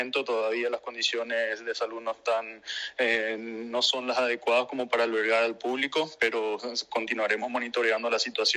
todavía las condiciones de salud no están, eh, no son las adecuadas como para albergar al público, pero continuaremos monitoreando la situación.